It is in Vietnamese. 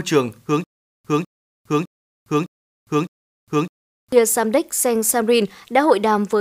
trường hướng Samdech Seng Samrin đã hội đàm với